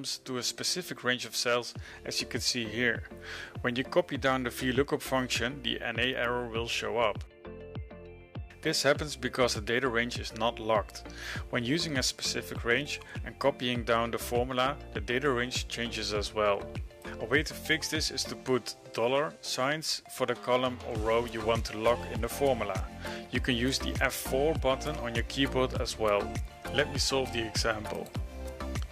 to a specific range of cells as you can see here. When you copy down the VLOOKUP function, the NA error will show up. This happens because the data range is not locked. When using a specific range and copying down the formula, the data range changes as well. A way to fix this is to put dollar signs for the column or row you want to lock in the formula. You can use the F4 button on your keyboard as well. Let me solve the example.